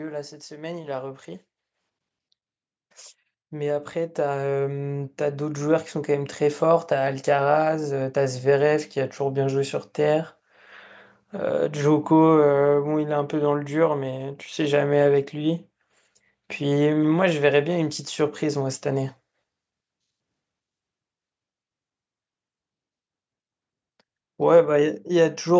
là cette semaine, il a repris. Mais après, t'as euh, t'as d'autres joueurs qui sont quand même très forts. T'as Alcaraz, euh, t'as Zverev qui a toujours bien joué sur terre. Euh, Djoko, euh, bon, il est un peu dans le dur, mais tu sais jamais avec lui. Puis moi, je verrais bien une petite surprise moi cette année. Ouais, bah il y, y a toujours